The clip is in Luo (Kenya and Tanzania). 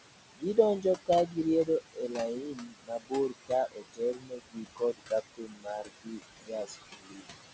Gidonjo ka gi riedo e lain mabor ka otel ne gi koda kaptain mar gi Grass Olum.